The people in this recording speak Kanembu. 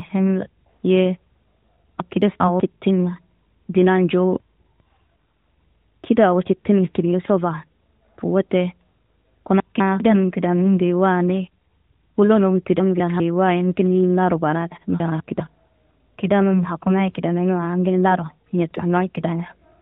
muhimi ye awo kida sittinna dinan jowu, kida awo cittinna tulloso baa. Wote kuna kidenun kidenun geyiwa, ni kulonum kidenun geyiwa ngillaro barenena kidana. Kidenum hakumaye kidenimiwa awo ngillaro ñetullon kidene.